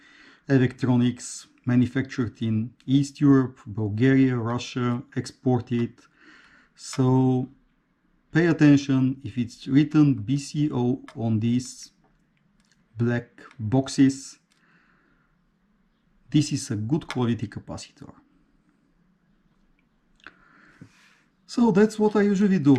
electronics manufactured in East Europe, Bulgaria, Russia, exported. So pay attention if it's written BCO on these black boxes. This is a good quality capacitor. So that's what I usually do.